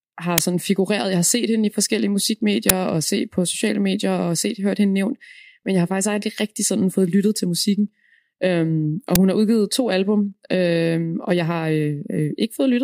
har sådan figureret. Jeg har set hende i forskellige musikmedier, og set på sociale medier, og set hørt hende nævnt. Men jeg har faktisk aldrig rigtig sådan fået lyttet til musikken. Øhm, og hun har udgivet to album, øhm, og jeg har øh, øh, ikke fået lyttet